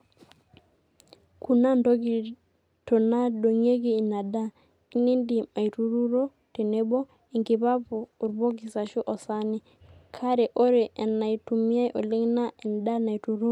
kuna nkoitonaadongieki ina daa, inindim aiturruro tenebo, enkipapu, orbokis aashu osaani, kare ore enaitumiai oleng naa enda naiturrurri